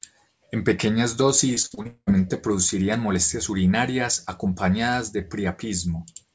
En pequeñas dosis únicamente producirían molestias urinarias acompañadas de priapismo.